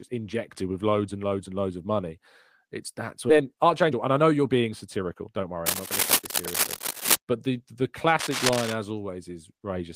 just injected with loads and loads and loads of money. It's that's where then Archangel, and I know you're being satirical. Don't worry, I'm not going to take this seriously. But the the classic line, as always, is raise your